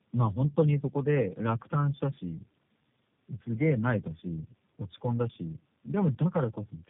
まあ本当にそこで落胆したしすげえ萎えたし落ち込んだしでもだからこそ